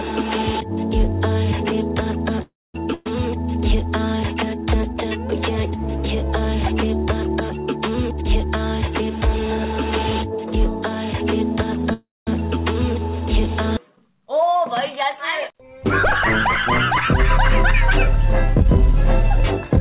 the beat, yeah, I get up, up, uh, mm, yeah, I got that double, yeah, yeah, I get up, up, mm, yeah, I get on the beat, yeah, I get up, up, mm, yeah, I. Oh, भाई जैसे